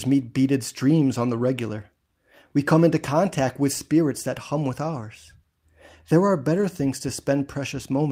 meet beaded streams on the regular. We come into contact with spirits that hum with ours. There are better things to spend precious